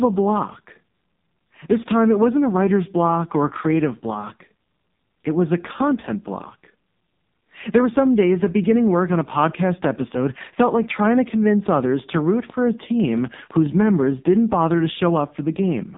a block. This time it wasn't a writer's block or a creative block, it was a content block. There were some days that beginning work on a podcast episode felt like trying to convince others to root for a team whose members didn't bother to show up for the game